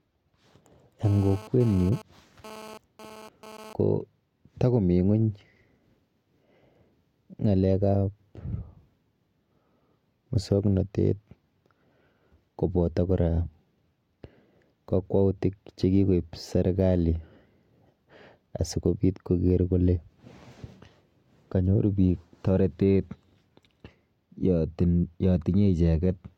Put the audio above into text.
Eng kokwenyu ko tikomi ng'weny ng'alek ap musongnotet kopoto kora kakwautik chekikoip serikali asikopit koker kole kanyor biik toretet yo tinyei icheket